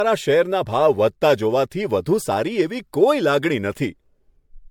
મારા શેરના ભાવ વધતા જોવાથી વધુ સારી એવી કોઈ લાગણી નથી.